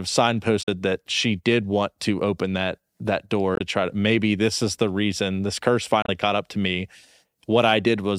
of signposted that she did want to open that that door try to maybe this is the reason this curse finally caught up to me. What I did was